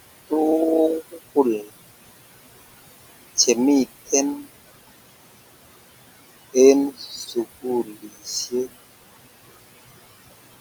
tukul chemiten en sukulishek